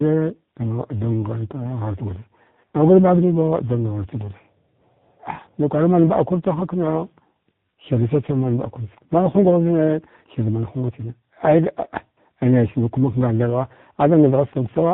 gharchgure to dangharchgura agur magnivo dangharchgure ah nakwara daman mbɗatwartagh haka to sirda chachamman mbɗakwarta chna manhughah zne sirdaman hunga chana aya naya sunuk makngathdagha azagh ngathghad snok chagha